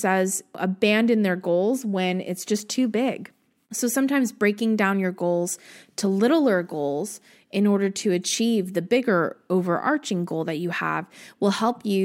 says, abandon their goals when it's just too big. So sometimes breaking down your goals to littler goals in order to achieve the bigger overarching goal that you have will help you